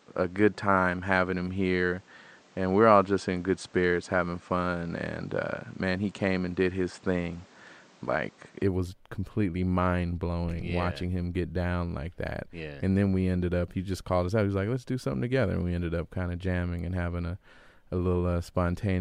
a good time having him here, and we're all just in good spirits, having fun. And uh, man, he came and did his thing like it was completely mind blowing yeah. watching him get down like that. Yeah. And then we ended up he just called us out. He was like, "Let's do something together." And we ended up kind of jamming and having a a little uh, spontaneous